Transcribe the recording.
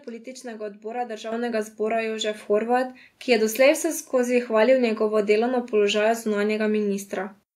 zunanjepolitičnega odbora državnega zbora Jožef Horvat, ki je doslej vseskozi hvalil njegovo delo na položaju zunanjega ministra.